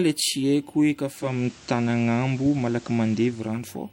le tsy haiko eka fa amin'ny tany agnambo malaky mandevy rano fô,